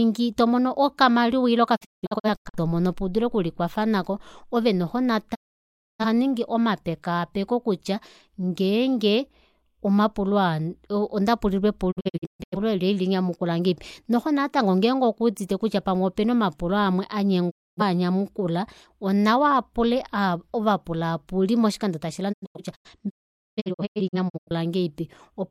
tomono okamaliwa koye ile okafilinga koye oko tomono udule okulikwafa nako ove noxo natango honingi omapekaapeko kutya ngeenge omapulo aa ondapulilwe epulo eli mbela epulo eeli ohalinyamukula ngahelipi noxo natango ngenge okuudite kutya pamwe opena omapulo amwe anyengwa okwaanyamukula onawa apule ovapulaapuli moshikando tashi landula kutya mbela epulo eli ohali nyamukula ngahelipi opo